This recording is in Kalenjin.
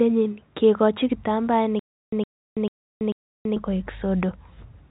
kegochi kitambaet ne koek sodo